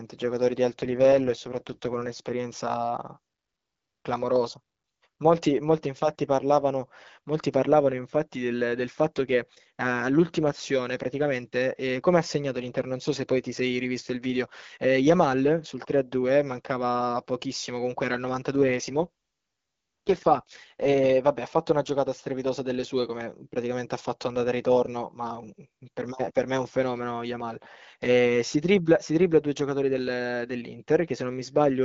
giocatori di alto livello e soprattutto con un'esperienza clamorosa. Molti, molti infatti parlavano, molti parlavano infatti del, del fatto che eh, all'ultima azione praticamente, eh, come ha segnato l'Inter, non so se poi ti sei rivisto il video, eh, Yamal sul 3-2, mancava pochissimo, comunque era il 92esimo, che fa? Eh, vabbè, ha fatto una giocata strepitosa delle sue, come praticamente ha fatto andata e ritorno, ma un- per me, per me è un fenomeno Yamal. Eh, si dribbla, si dribbla due giocatori del- dell'Inter, che se non mi sbaglio